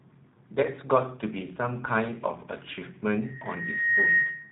that's got to be some kind of achievement on its owned